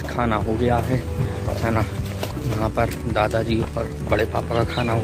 खाना हो गया है है ना यहाँ पर दादाजी और बड़े पापा का खाना